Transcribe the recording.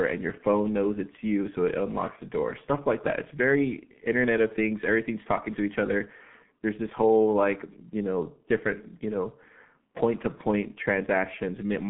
and your phone knows it's you so it unlocks the door stuff like that it's very internet of things everything's talking to each other there's this whole like you know different you know point to point transactions